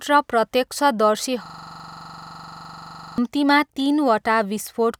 र प्रत्यक्षदर्शीहरूका कम्तीमा तिनवटा विस्फोटको